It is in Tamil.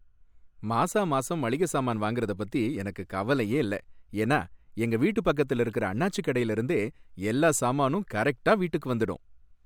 மாசாமாசம் மளிகை சாமான் வாங்கறதப் பத்தி எனக்கு கவலையே இல்லை, ஏன்னா எங்க வீட்டுப் பக்கத்துல இருக்குற அண்ணாச்சி கடைல இருந்தே எல்லா சாமானும் கரெக்ட்டா வீட்டுக்கு வந்துடும்.